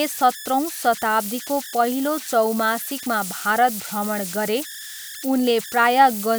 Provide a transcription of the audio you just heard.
सत्रौँ शताब्दीको पहिलो चौमासिकमा भारत भ्रमण गरे, उनले प्रायः